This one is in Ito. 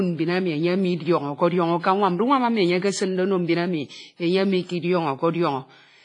mbin emi enye midiọñọkediọñọ akanwamde, unwam emi enye ekesinde ono mbin emi enye mikediọñọkediọñọ,